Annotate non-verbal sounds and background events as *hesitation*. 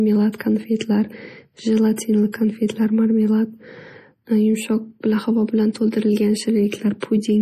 marmelad, konfetlar, jelatinli konfetlar, marmelad, *hesitation* yumshoq bilan havo bilan to'dirilgan shirinliklar, pudinglar,